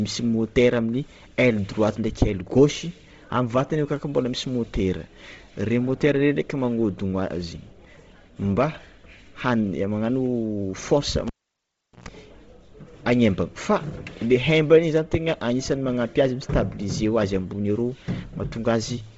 misy moteur amin'ny helany droity ndraiky aile gauche amin'ny vatany akao koa mbola misy môtera, regny moteur regny ndreky mannodigna azy mba han- magnano force hagnembana fa le hembagny igny zany tegna agnisan'ny magnampy azy mistabilisé hoazy ambony ero mahatonga azy